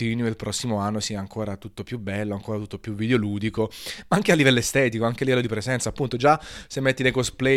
il prossimo anno sia ancora tutto più bello, ancora tutto più videoludico, ma anche a livello estetico, anche a livello di presenza, appunto già se metti dei cosplay